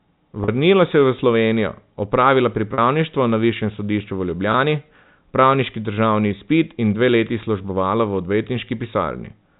Vrnila se je v Slovenijo, opravila pripravništvo na Višjem sodišču v Ljubljani, pravniški državni izpit in dve leti službovala v odvetniški pisarni.